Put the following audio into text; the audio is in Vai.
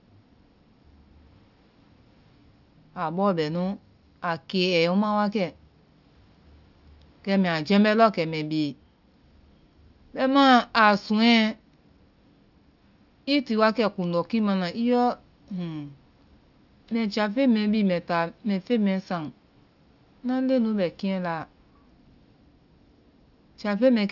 a bɔɔ bɛ nu a kee a yɛ ŋma wakɛ kɛ mbɛ a jɛmbɛ waɛ mbɛ bee, bɛmaa a suɔɛ, i ti wakɛ kuŋndɔkii mana i yɔ mbɛ jafeŋ mɛɛ bi mbɛ táa mbɛ feŋ mɛɛ saŋ, ŋna leŋɛ nu bɛ keŋɛ laa, jafeŋ mɛɛ